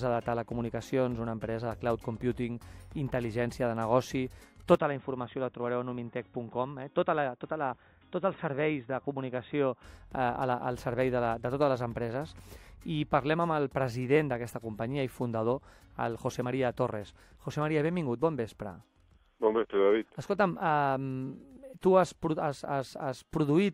de telecomunicacions, una empresa de cloud computing, intel·ligència de negoci, tota la informació la trobareu a numintec.com, eh? tota la, tota la, tots els serveis de comunicació eh, a la, al servei de, la, de totes les empreses i parlem amb el president d'aquesta companyia i fundador, el José María Torres. José María, benvingut, bon vespre. Bon vespre, David. Escolta'm, eh, tu has, has, has, has produït,